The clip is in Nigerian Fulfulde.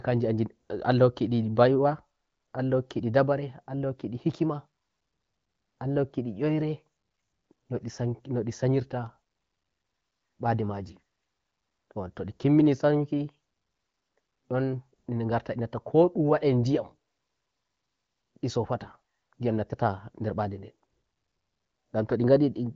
allah hokki ndi baiwa allah hokki ndi ndabare allah hokki ndi hikima allah hokki ndi yoire no ndi sayirta mbade majito to ndi himmini sanyukindom ndi ngrata ndj nassa ko ndun wandai ndiyamndi sofata ndiyam nassata nder mbade ndengan to ndi gari